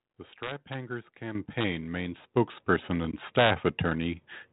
The Straphangers Campaign's main spokesperson and staff attorney